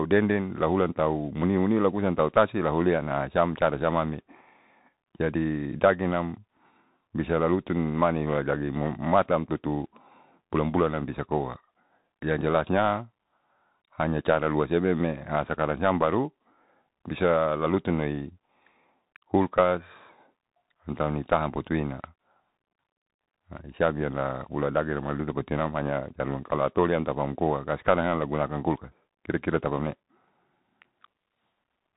dendeng, lahulantau munimuni lahulantau tasi lahulean ha siam cara siam ame'e. Jadi danginam bisa lalutun manimula mataamtutu bulanbulan bisakoa. Yang jalasnya hanya cara luasiame'e sakarang siam baru bisa lalutunlei kulkas sg tau tahan potuina hasiam hula dangin namalutupotinam hanya cara ulam kalu atoleam tapa amkoa la sekarang gunakan kulkas kira kira tapamne.